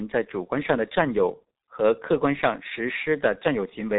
在主观上的占有和客观上实施的占有行